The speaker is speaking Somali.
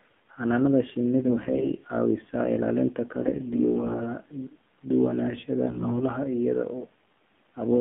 Xannaanada shinnidu waxa ay caawisaa ilaalinta kala duwanaanshaha noolaha iyada oo abuurka